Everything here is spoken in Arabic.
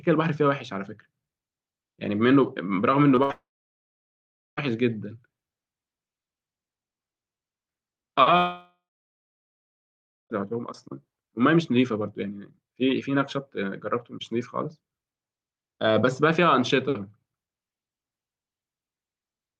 كده البحر فيها وحش على فكرة يعني بما إنه برغم إنه بحر وحش جدا أه تلعبهم أصلا والمية مش نظيفة برضو يعني في في هناك شط آه، جربته مش نظيف خالص آه بس بقى فيها أنشطة